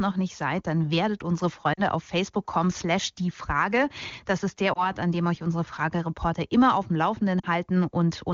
noch nicht seid, dann werdet unsere Freunde auf facebook.com slash die Frage. Das ist der Ort, an dem euch unsere Fragereporter immer auf dem Laufenden halten. Und